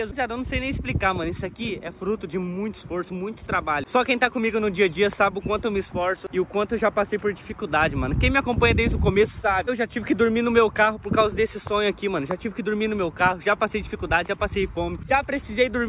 Eu não sei nem explicar, mano. Isso aqui é fruto de muito esforço, muito trabalho. Só quem tá comigo no dia a dia sabe o quanto eu me esforço e o quanto eu já passei por dificuldade, mano. Quem me acompanha desde o começo sabe. Eu já tive que que dormir no meu carro por causa desse sonho aqui, mano. Já tive que dormir no meu carro, já passei dificuldade, já passei fome. Já precisei dormir